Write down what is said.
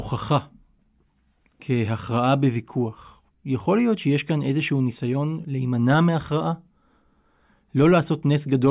כהוכחה, כהכרעה בוויכוח. יכול להיות שיש כאן איזשהו ניסיון להימנע מהכרעה? לא לעשות נס גדול